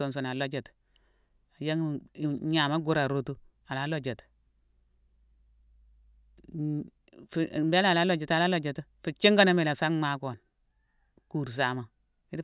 sunsune a lhojati. Yanghime-in-ignaméy kur arotu, ala lhojati mbéla ala lhojati-ala lhojati. Fu thinganooma ilassa maakoni kuude saama. I